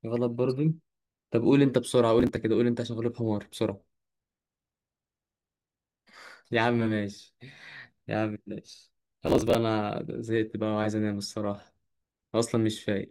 غلط برضه طب قول انت بسرعة قول انت كده قول انت عشان غلوب حمار بسرعة يا عم ماشي يا عم ماشي خلاص بقى انا زهقت بقى وعايز انام الصراحة اصلا مش فايق